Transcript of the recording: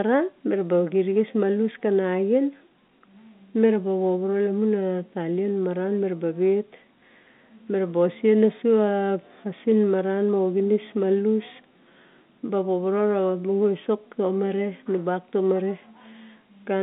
maran mera ba xirixis malus kana xien me raba vovoro lamun a talien maran meraba vet me raba osien osu a pasin maran moxa xiris malus ba vovoro rava ba visok tomare anu bak tomare